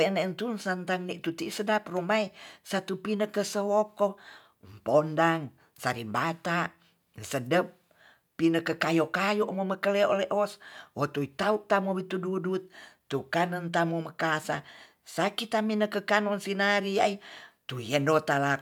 pe'entu santangne tuti sedap rumae satu pineke sewokok pondang salim bata sedep pineke kayo-kayo mumekele lewos wotui tau tamo witu dudut tu kanen tamu mekasa sakita minekekanu sinari ai tuyendo talako